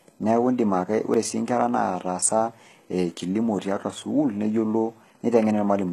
Oore sii inkera natasa kilimo tiatua sukuul, neiteng'en irmualimuni